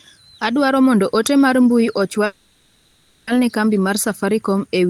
Adwao mondo ote mar mbui ochwal ne kambi mar safaricom ewi